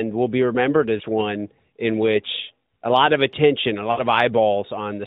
will be remembered as one in which a lot of attention, a lot of eyeballs on the